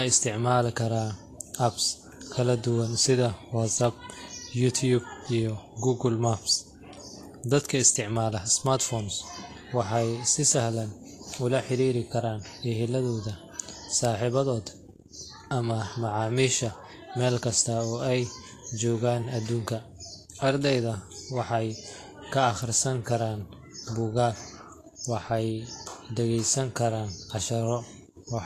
isticmaali karaa apps kala duwan sida WhatsApp, YouTube, iyo Google Maps. Dadka isticmaala smartphones waxay si sahlan ula xiriiri karaan ehelkooda, saaxiibadood ama macaamiisha meelkasta oo ay joogaan aduunka. Ardaydu waxay ka akhrisan karaan buugaag, waxay dhagaysan karaan casharro,